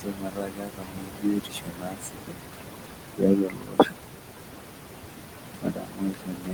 metaa ketaa ,naa biotisho sidai tiatua ele osho otemaisha, enye